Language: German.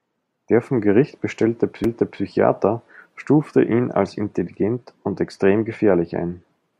Der vom Gericht bestellte Psychiater stufte ihn als intelligent und extrem gefährlich ein.